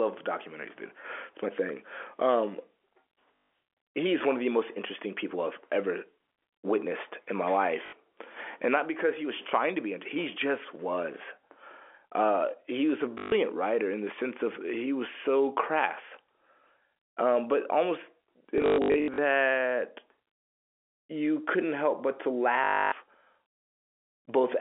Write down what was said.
love documentaries, dude. It's my thing. Um, he's one of the most interesting people I've ever witnessed in my life, and not because he was trying to be. He just was. Uh, he was a brilliant writer in the sense of he was so crass, um, but almost in a way that you couldn't help but to laugh both